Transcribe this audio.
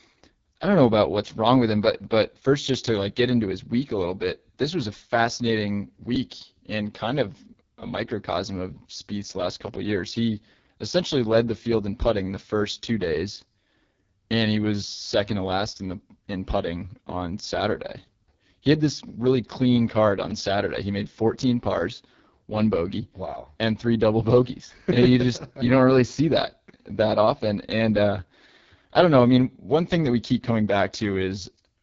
I don't know about what's wrong with him, but but first just to like get into his week a little bit. This was a fascinating week and kind of a microcosm of Spieth's last couple years. He essentially led the field in putting the first two days, and he was second to last in the in putting on Saturday. He had this really clean card on Saturday. He made 14 pars, one bogey, wow, and three double bogeys. and you just you don't really see that that often, and uh, I don't know. I mean, one thing that we keep coming back to is